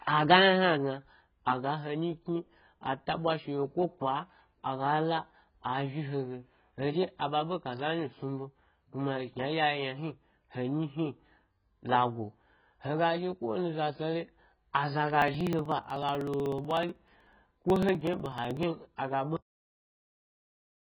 Aga yna yna gna, aga hayi kni a ta bwa shi’o ko kwa aga la zhi ha ge heɗye aba be kaza nyi sni be, kuma shna nɗye ayi yna hni, he nyi ni lago-hega ɗye ko wam sasal aza ga zhi he ba aga lo he ɓwari, ko he gyno aga ɓe